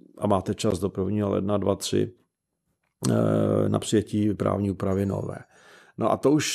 a máte čas do 1. ledna 23 eh, na přijetí právní úpravy nové. No a to už,